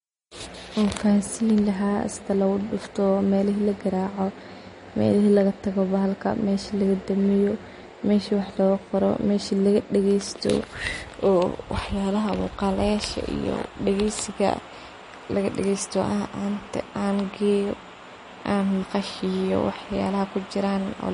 Wan fahansin lahaa mela lugudufto, sida lo garaco, melahi lagatago bahalka, melahi lagadamiyo , meshi wax lagaqoro, meshi lagadageysto. dageysiga lagadageysto an ugeyo an maqashiyo waxyalaha kujiran , waxs